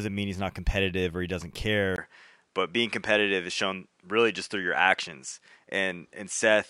doesn't mean he's not competitive or he doesn't care. But being competitive is shown really just through your actions. And and Seth,